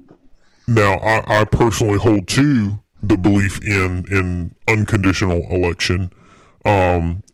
now, I, I personally hold to the belief in in unconditional election. Um,